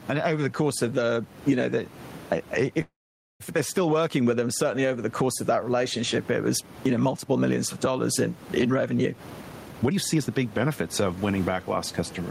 and over the course of the you know the if they're still working with them, certainly over the course of that relationship, it was you know multiple millions of dollars in in revenue. What do you see as the big benefits of winning back lost customers?